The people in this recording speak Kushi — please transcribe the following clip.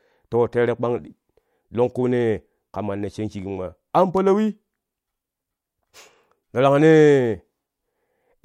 to tere kpang longkunee kama nesshon shikma an palawi darangnee